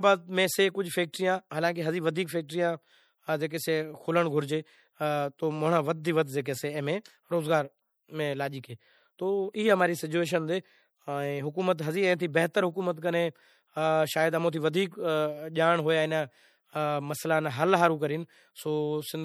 گیا۔